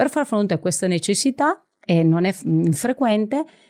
Per far fronte a questa necessità, e non è infrequente,